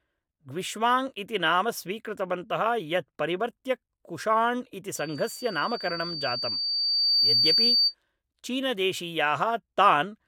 Guishuang इति नाम स्वीकृतवन्तः यत् परिवर्त्य कुषाण् इति संघस्य नामकरणं जातम्, यद्यपि चीनदेशीयाः तान्